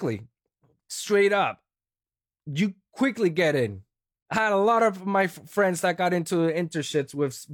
quickly, straight up. You quickly get in. I had a lot of my friends that got into internships with